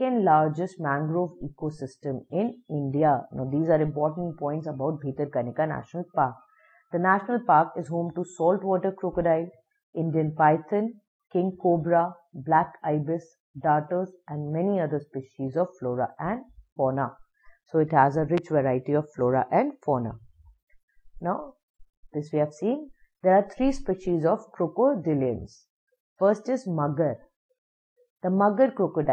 largest mangrove ecosystem in India. Now, these are important points about Bhitarkanika National Park. The national park is home to saltwater crocodile, Indian python, king cobra, black ibis, darters, and many other species of flora and fauna. So it has a rich variety of flora and fauna. Now, this we have seen. There are three species of crocodilians. First is mugger. The mugger crocodile,